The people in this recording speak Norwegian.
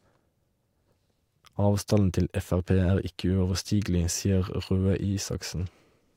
- Avstanden til Frp er ikke uoverstigelig, sier Røe Isaksen.